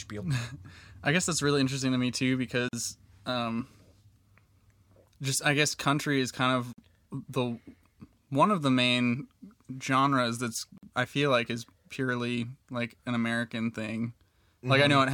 spiel. I guess that's really interesting to me too because um, just I guess country is kind of the one of the main genres that's I feel like is purely like an American thing. Like mm-hmm. I know it